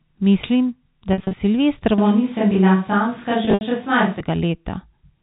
Mislim, da za silvestrovo nisem bila samska že od šestnajstega leta.